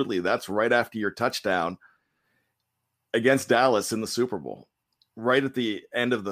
That's right after your touchdown against Dallas in the Super Bowl, right at the end of the